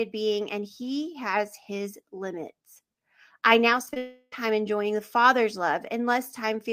being and he has his limits. I now spend time enjoying the Father's love and less time